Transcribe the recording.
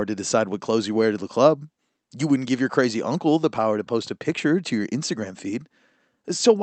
to decide what clothes you wear to the club. You wouldn't give your crazy uncle the power to post a picture to your Instagram feed. So,